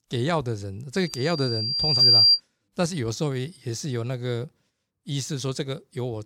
给药的人，这个给药的人通常师啦，但是有时候也也是有那个医师说这个由我